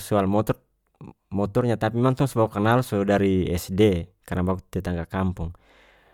soal motor- motornya tapi memang tong so baku kanal so dari SD karena baku tetangga kampong